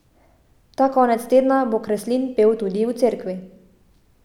Ta konec tedna bo Kreslin pel tudi v cerkvi!